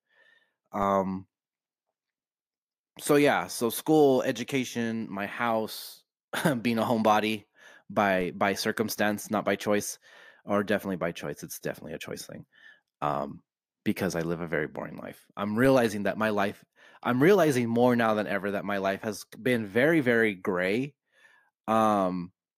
Um so yeah, so school, education, my house, being a homebody by by circumstance, not by choice, or definitely by choice. It's definitely a choice thing. Um, because I live a very boring life. I'm realizing that my life, I'm realizing more now than ever that my life has been very, very gray. Um,